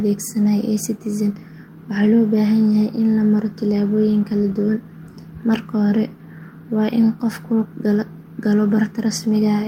adeegsanayo eCitizen waxaa loo baahan yahay in la maro tillaabooyin kala duwan. Marka hore waa in qofku galo barta rasmiga ah